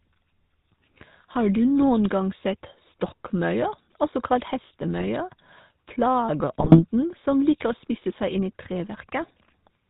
Har du noen gang sett stokkmaur, også kalt hestemaur, plageånden som liker å spise seg inn i treverket?